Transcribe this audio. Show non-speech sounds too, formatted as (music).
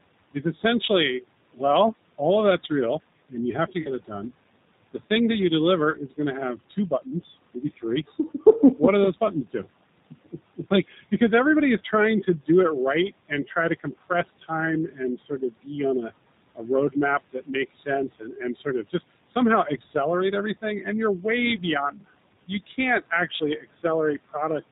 is essentially, well, all of that's real and you have to it done. The thing that you deliver is going to have two buttons, maybe three. (laughs) what do those buttons do? (laughs) like because everybody is trying to do it right and try to compress time and sort of be on a a roadmap that makes sense and and sort of just somehow accelerate everything and you're way beyond that you can't actually accelerate product